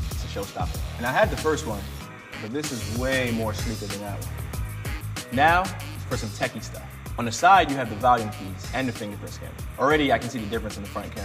it's a showstopper. And I had the first one, but this is way more sleeker than that one. Now, for some techie stuff. On the side, you have the volume keys and the fingerprint scanner. Already, I can see the difference in the front